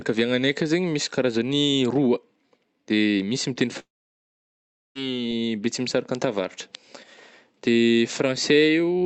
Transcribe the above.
fianakaviagnanay ka zany misy karazany roa de misy mitegny mitegny betsimisaraka tavaratra, de fransay io